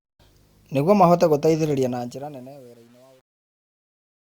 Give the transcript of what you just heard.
Nĩguo mahote gũteithĩrĩria na njĩra nene wĩra-inĩ wa ũthuthuria.